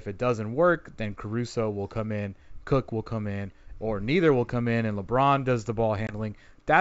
if it doesn't work, then Caruso will come in, Cook will come in, or neither will come in, and LeBron does the ball handling. That's